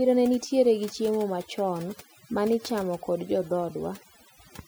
Chiro nenitiere gi chiemo machon manichamo kod jodhodwa.